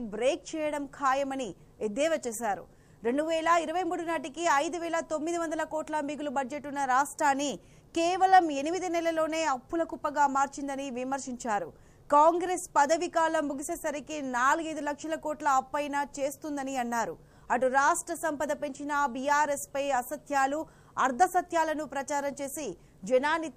break చేయడం ఖాయమని ఎద్దేవా చేశారు రెండు వేల ఇరవై మూడు నాటికి ఐదు వేల తొమ్మిది వందల కోట్ల మిగులు బడ్జెట్ ఉన్న రాష్ట్రాన్ని కేవలం ఎనిమిది నెలల్లోనే అప్పుల కుప్పగా మార్చిందని విమర్శించారు కాంగ్రెస్ పదవి కాలం ముగిసేసరికి నాలుగైదు లక్షల కోట్ల అప్పైనా చేస్తుందని అన్నారు అటు రాష్ట్ర సంపద పెంచిన బీఆర్ఎస్పై అసత్యాలు అర్ధసత్యాలను ప్రచారం చేసి జనాన్ని